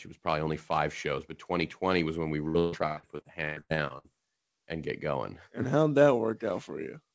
It was probably only five shows. But 2020 was when we really tried to put the hammer down and get going. And how'd that work out for you?